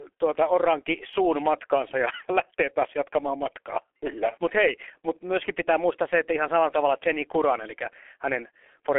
tuota oranki suun matkaansa ja lähtee taas jatkamaan matkaa. Mutta hei, mutta myöskin pitää muistaa se, että ihan samalla tavalla Jenny Kuran, eli hänen